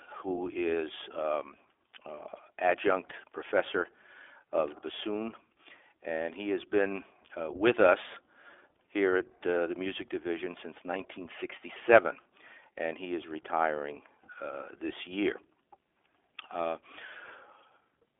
who is um, adjunct professor of bassoon. And he has been with us here at the music division since 1967 and he is retiring uh, this year. Uh,